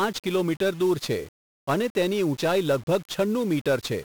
પાંચ કિલોમીટર દૂર છે અને તેની ઊંચાઈ લગભગ છન્નું મીટર છે.